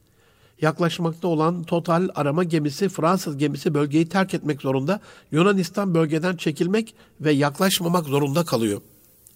Yaklaşmakta olan total arama gemisi Fransız gemisi bölgeyi terk etmek zorunda Yunanistan bölgeden çekilmek ve yaklaşmamak zorunda kalıyor.